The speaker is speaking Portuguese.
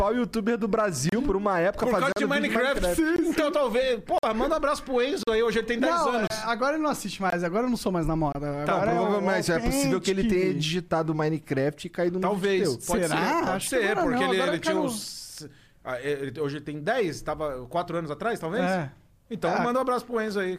youtuber do Brasil por uma época por fazendo de Minecraft. Minecraft. Sim, sim. Então talvez... Porra, manda um abraço pro Enzo aí. Hoje ele tem 10 não, anos. É, agora ele não assiste mais. Agora eu não sou mais mais moda. Tá, Agora é, mas é possível que ele tenha digitado Minecraft e caído no Talvez. Pode Será? ser, pode ser, agora porque não, ele, ele tinha uns. ah, ele- hoje tem 10, estava 4 anos atrás, talvez? É. Então, ah. manda um abraço pro Enzo aí.